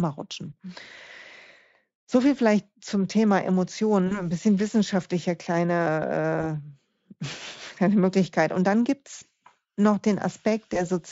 rutschen. So viel vielleicht zum Thema Emotionen, ein bisschen wissenschaftlicher kleine, äh, kleine Möglichkeit. Und dann gibt es noch den Aspekt